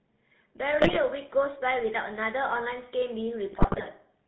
barely a week goes by without another online scam being reported